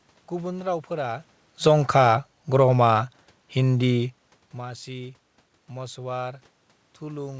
"गुबुन रावफोरा जंखा, ग्रमा, हिन्दी, माझी, मझवार, थुलुं,